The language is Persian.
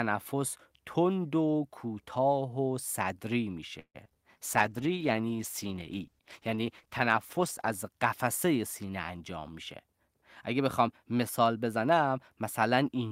تنفس تند و کوتاه و صدری میشه صدری یعنی سینه ای یعنی تنفس از قفسه سینه انجام میشه اگه بخوام مثال بزنم مثلا